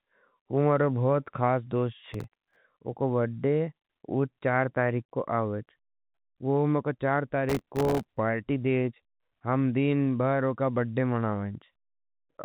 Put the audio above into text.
मुरो भौत खास दोस्ट छे। को बढ़्डे, मुरो बढ़्डे चार तारीक पर आवाएज। मुरो चार तारीक पर पार्टी देयैज। और